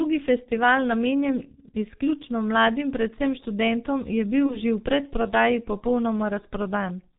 Drugi festival, namenjen izključno mladim, predvsem študentom, je bil že v predprodaji popolnoma razprodan.